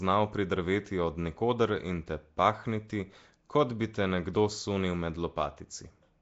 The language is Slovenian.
znal pridrveti od nikoder in te pahniti, kot bi te nekdo sunil med lopatici.